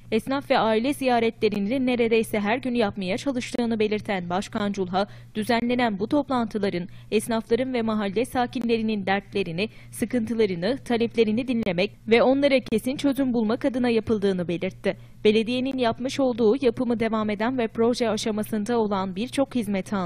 Esnaf ve aile ziyaretlerini neredeyse her gün yapmaya çalıştığını belirten Başkan Culha, düzenlenen bu toplantıların esnafların ve mahalle sakinlerinin dertlerini, sıkıntılarını, taleplerini dinlemek ve onlara kesin çözüm bulmak adına yapıldığını belirtti belediyenin yapmış olduğu yapımı devam eden ve proje aşamasında olan birçok hizmeti